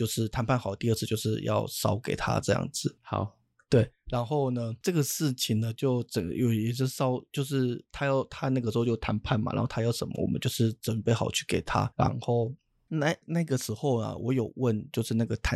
是谈判好，第二次就是要烧给他这样子。好，对。然后呢，这个事情呢，就整有也是烧，就是他要他那个时候就谈判嘛，然后他要什么，我们就是准备好去给他。然后那那个时候啊，我有问就是那个坛